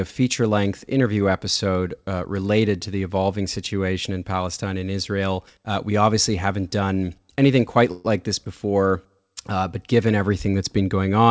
a feature length interview episode uh, related to the evolving situation in Palestine and Israel. Uh, we obviously haven't done anything quite like this before uh, but given everything that's been going